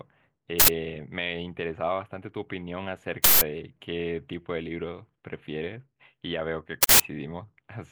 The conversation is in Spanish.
Eh, me interesaba bastante tu opinión acerca de qué tipo de libro prefieres y ya veo que coincidimos. Así